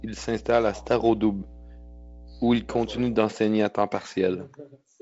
il s'installe à Starodoub, où il continue d'enseigner à temps partiel.